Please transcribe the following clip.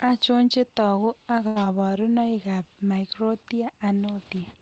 Achon chetogu ak kaborunoik ab Microtia Anotia?